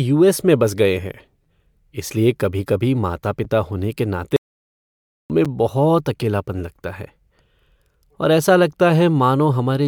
you S में बस गए हैं, इसलिए कभी कभी माता पिता होने के नाते हमें बहुत अकेलापन लगता है और ऐसा लगता है मानो हमारे